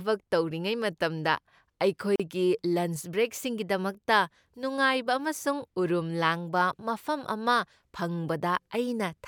ꯊꯕꯛ ꯇꯧꯔꯤꯉꯩ ꯃꯇꯝꯗ ꯑꯩꯈꯣꯏꯒꯤ ꯂꯟꯆ ꯕ꯭ꯔꯦꯛꯁꯤꯡꯒꯤꯗꯃꯛꯇ ꯅꯨꯡꯉꯥꯏꯕ ꯑꯃꯁꯨꯡ ꯎꯔꯨꯝ ꯂꯥꯡꯕ ꯃꯐꯝ ꯑꯃ ꯐꯪꯕꯗ ꯑꯩꯅ